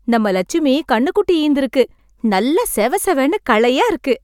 நம்ம லட்சுமி கன்னுகுட்டி ஈந்திருக்கு. நல்லா செவசெவன்னு களையா இருக்கு.